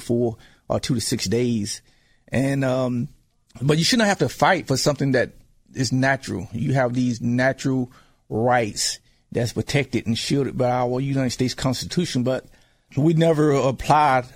four or two to six days. And, um, but you shouldn't have to fight for something that is natural. You have these natural rights that's protected and shielded by our United States Constitution, but we never applied